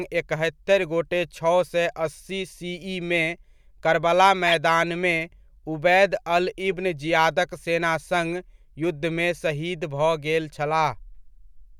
एकहत्तरि गोटे छओ सए अस्सी सी.इ.मे करबला मैदानमे उबैद अल्ल इब्न जियादक सेना सङ्ग युद्धमे शहीद भऽ गेल छलाह।